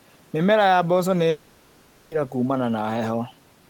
Mĩmera ya mboco nĩ kumana na heho.